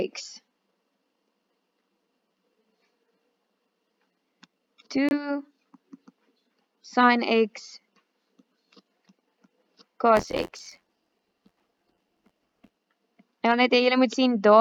2x? 2 sine x cos x. En dan het jy, jy moet sien,